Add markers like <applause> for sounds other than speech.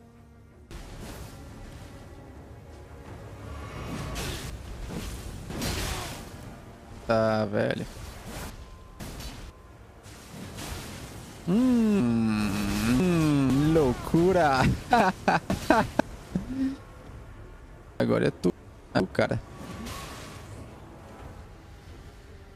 Tá, velho. Hum, loucura. <laughs> Agora é tu, cara.